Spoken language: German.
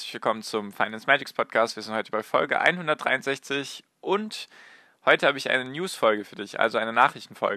willkommen zum Finance Magics Podcast. Wir sind heute bei Folge 163 und heute habe ich eine News-Folge für dich, also eine Nachrichtenfolge.